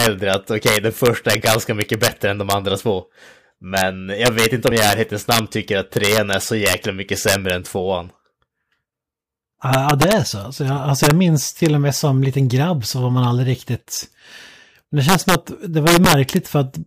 äldre, att okej, okay, den första är ganska mycket bättre än de andra två. Men jag vet inte om jag i ärlighetens namn tycker att trean är så jäkla mycket sämre än tvåan. Ja, det är så. Alltså jag, alltså jag minns till och med som liten grabb så var man aldrig riktigt... Men det känns som att det var ju märkligt för att